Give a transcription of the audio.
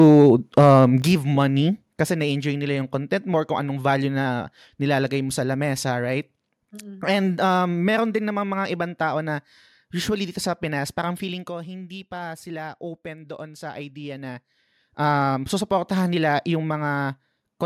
to um, give money kasi na-enjoy nila yung content more kung anong value na nilalagay mo sa lamesa, right? Mm-hmm. And um, meron din naman mga ibang tao na usually dito sa Pinas, parang feeling ko hindi pa sila open doon sa idea na um, susuportahan nila yung mga